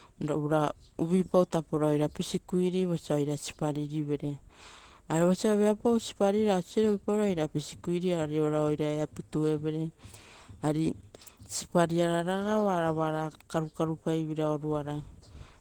uvuipau ra oira pisikui rivere vosa oira sipari ririvere, ari vosa viapau sipari esia uvuipai ra oira pisikuipari, ari ora oiraia pituevere, ari sipariraga nara karukaru pai vei ra,